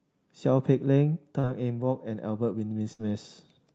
Seow Peck Leng Tan Eng Bock and Albert Winsemius